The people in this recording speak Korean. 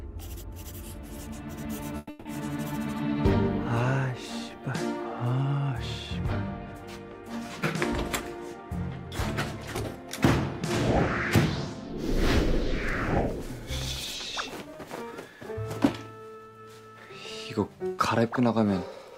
갈아입고 나가면